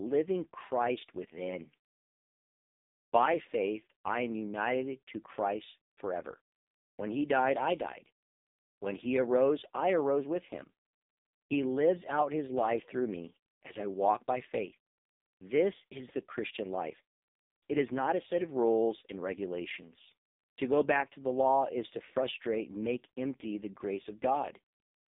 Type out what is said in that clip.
living Christ within. By faith, I am united to Christ forever. When he died, I died. When he arose, I arose with him. He lives out his life through me as I walk by faith. This is the Christian life. It is not a set of rules and regulations. To go back to the law is to frustrate, make empty the grace of God.